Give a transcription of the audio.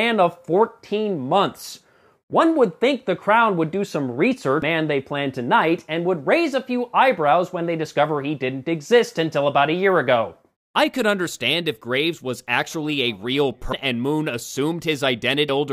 of 14 months? One would think the Crown would do some research man they plan to knight and would raise a few eyebrows when they discover he didn't exist until about a year ago. I could understand if Graves was actually a real person and Moon assumed his identity killed